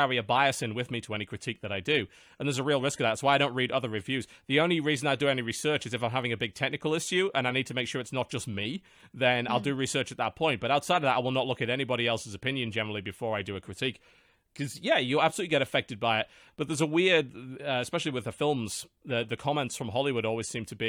carry a bias in with me to any critique that I do. And there's a real risk of that. That's why I don't read other reviews. The only reason I do any research is if I'm having a big technical issue and I need to make sure it's not just me, then mm. I'll hmm. do research at that point. But outside of that, I will not look at anybody else's opinion generally before I do a critique because yeah, you absolutely get affected by it. But there's a weird, uh, especially with the films, the the comments from Hollywood always seem to